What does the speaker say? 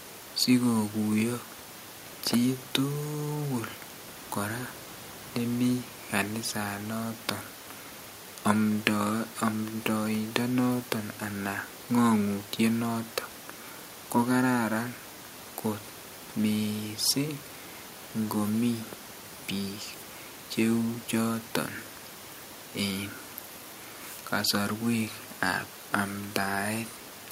sikokuiyo chitugul kora chemi kanisanoton amdoindonoto anan ng'ong'utiet noton ko kararan kot mising' ngomi biik cheu choton en kosorwekaab amdaet